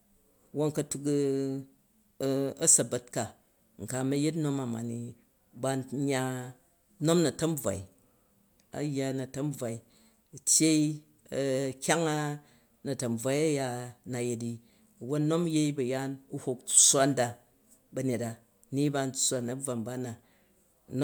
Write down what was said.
wwon ka̱tuk a̱ a̱sa̱bat ka a̱ yet non a naa mi ban yya, nom na̱ta̱nbvwai. A yya na̱ta̱nbvwai wwon tyyei kyang a na̱tanbvwai uya na yet ni. Wwon nom yei ba̱nyet a u̱ hok tsswa ndaa n ba na.